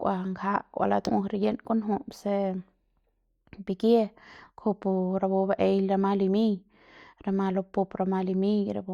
kua ngja kua latu'u riñen kunju se pikie kujupu rapu baei rama limiñ rama lupu'up rapu